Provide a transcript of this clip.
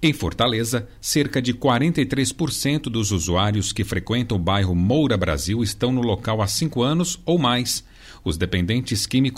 Em Fortaleza, cerca de 43% dos usuários que frequentam o bairro Moura Brasil estão no local há cinco anos ou mais. Os dependentes químicos